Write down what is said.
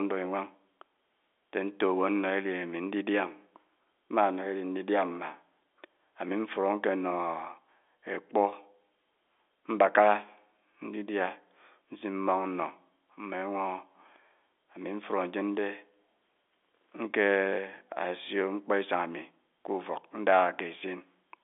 nduk inwàng nsè ntò duòn nnò èli ámi ndidià mà nó èli ndidiá mmá ámi mfuró nkè nó èkpu mbàkàrá ndidiá, nsin mmóng nnó ámmò ènwòngò ámi mfuró ndièn dè nkè sió mkpó isáng ámi k'ufók ndáhá kè èssièn